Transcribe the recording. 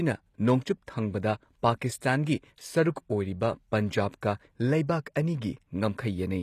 ꯅꯣꯡꯆꯨꯞ ꯊꯪꯕꯗ ꯄꯥꯀꯤꯁꯇꯥꯟꯒꯤ ꯁꯔꯨꯛ ꯑꯣꯏꯔꯤꯕ ꯄꯟꯖꯥꯕꯀ ꯂꯩꯕꯥꯛ ꯑꯅꯤꯒꯤ ꯉꯝꯈꯩ ꯌꯦꯟꯅꯩ꯫